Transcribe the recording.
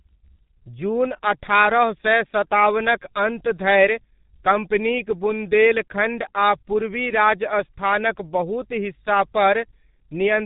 जून अट्ठारह सय सतावनक अन्त धरि कम्पनीक बुन्देलखण्ड आ पूर्वी राजस्थानक बहुत हिस्सापर